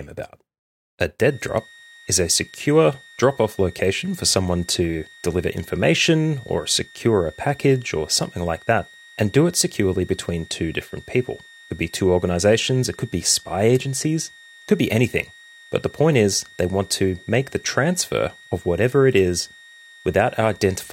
about. A dead drop is a secure drop off location for someone to deliver information or secure a package or something like that, and do it securely between two different people. It could be two organizations, it could be spy agencies, it could be anything. But the point is, they want to make the transfer of whatever it is without identifying